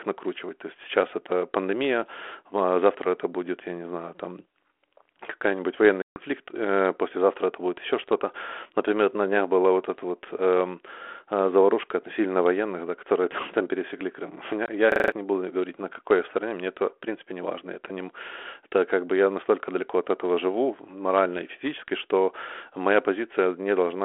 их накручивать. То есть сейчас это пандемия, а завтра это будет, я не знаю, там какой нибудь военный конфликт, э, послезавтра это будет еще что-то. Например, на днях была вот эта вот эм, э, заварушка относительно военных, да, которые там, там пересекли Крым. Я не буду говорить, на какой стороне, мне это, в принципе, не важно. Это, не, это как бы я настолько далеко от этого живу, морально и физически, что моя позиция не должна